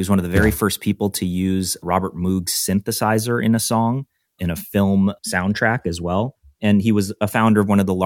was one of the very yeah. first people to use Robert Moog's synthesizer in a song in a film soundtrack as well. And he was a founder of one of the